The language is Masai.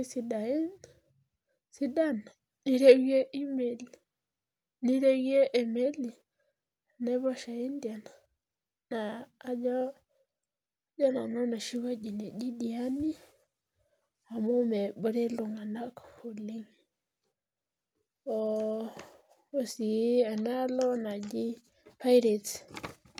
sidain sidan niereyie emeli tyeneiposha Indian naa kajo nanu enoshi weji ediani amu nebore iltunganak oleng .wenaalo naji pirate